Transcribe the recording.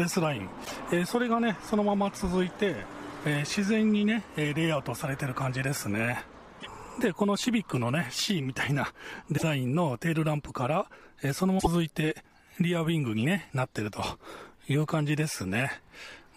レスライン、えそれがね、そのまま続いて、えー、自然にね、えレイアウトされてる感じですね。で、このシビックのね、C みたいな デザインのテールランプから、えそのま続いて、リアウィングに、ね、なってるという感じですね。